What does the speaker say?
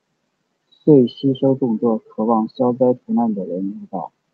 遂吸收众多渴望消灾除难的人入道。